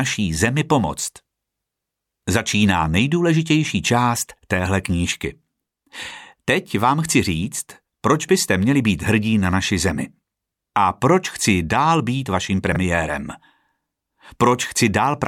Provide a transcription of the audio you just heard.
naší zemi pomoct. Začíná nejdůležitější část téhle knížky. Teď vám chci říct, proč byste měli být hrdí na naši zemi. A proč chci dál být vaším premiérem. Proč chci dál